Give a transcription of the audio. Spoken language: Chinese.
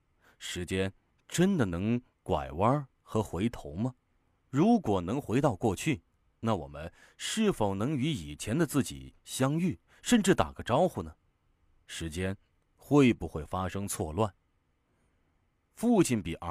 时间真的能拐弯和回头吗？如果能回到过去，那我们是否能与以前的自己相遇，甚至打个招呼呢？时间会不会发生错乱？父亲比儿